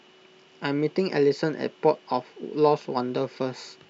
I'm meeting Alisson at Port of Lost Wonder first